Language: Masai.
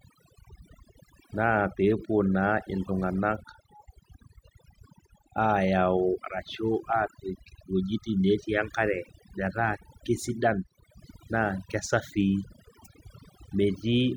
naa pee epuo naa iltung'anak aayau ashu aapiik iwuejitin neetii enkare metaa kesidan metaa kesafii metii